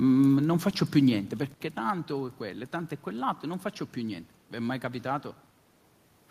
mm, non faccio più niente, perché tanto è quello, tanto è quell'altro, non faccio più niente. Vi è mai capitato?